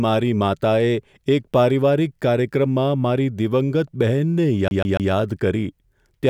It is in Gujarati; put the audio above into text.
મારી માતાએ એક પારિવારિક કાર્યક્રમમાં મારી દિવંગત બહેનને યાદ કરી ત્યારે